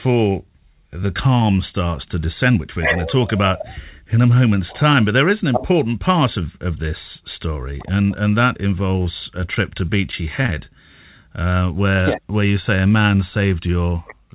before the calm starts to descend, which we're going to talk about in a moment's time. But there is an important part of, of this story, and, and that involves a trip to Beachy Head, uh, where yeah. where you say a man saved your